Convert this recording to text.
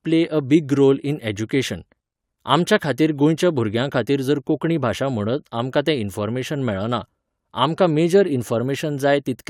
Play a big role in education. आमच्या खातीर गोंयच्या भुरग्यां खातीर जर कोंकणी भाशा म्हणत आमकां तें इनफॉर्मेशन मेळना. आमकां मेजर इनफॉर्मेशन जाय तितकेंच